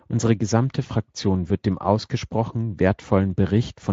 Unsere gesamte Fraktion wird dem ausgesprochen wertvollen Bericht von